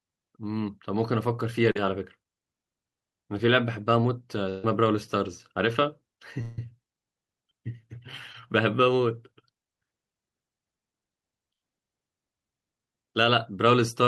امم طب ممكن افكر فيها دي على فكرة انا في لعبة بحبها موت آه، اسمها براول ستارز عارفها بحبها موت لا لا براول ستارز